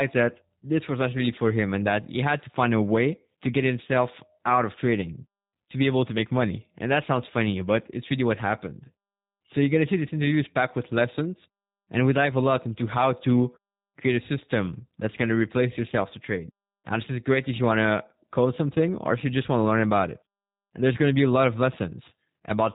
that this was not really for him and that he had to find a way to get himself out of trading to be able to make money. And that sounds funny, but it's really what happened. So you're gonna see this interview is packed with lessons and we dive a lot into how to create a system that's going to replace yourself to trade. Now, this is great if you want to code something or if you just want to learn about it. And there's going to be a lot of lessons about